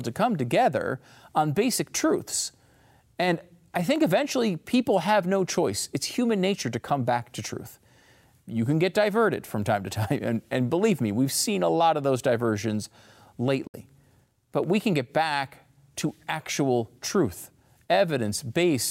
to come together on basic truths. And I think eventually people have no choice. It's human nature to come back to truth. You can get diverted from time to time. And, and believe me, we've seen a lot of those diversions lately. But we can get back to actual truth, evidence based